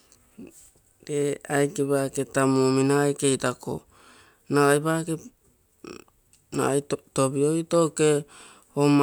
Tee aike paake tamu omi nagai keitako nagai topi ato oke